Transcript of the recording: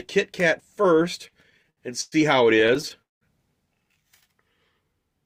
Kit Kat first and see how it is.